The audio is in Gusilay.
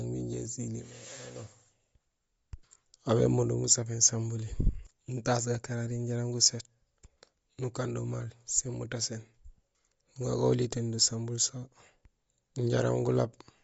minja sisilimé éno; aw bémundum usapin sambuli, nutaas gakarari jaraam guséét, nukando maal sén mutaséén, nuŋago ulitéén do sambun sasu jaraam gulaab,